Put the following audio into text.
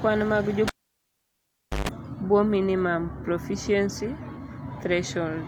kwan mag bwoo minimum proficiency threshold